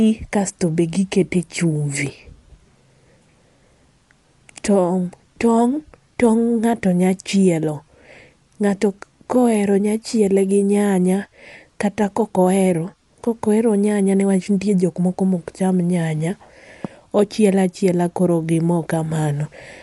kasto be gi kete chumvi. Tong',tong' ng'ato nya chielo ng'ato ka ohero nyachiele gi nyanya kata kok ohero kok ohero nyanya ne wach nitiere jok moko ma ok cham nyanya. Ochiele achiela koro gi moo ka mano